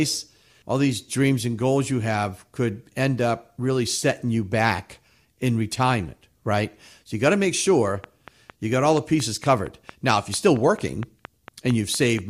all these dreams and goals you have could end up really setting you back in retirement, right? So you got to make sure you got all the pieces covered. Now, if you're still working and you've saved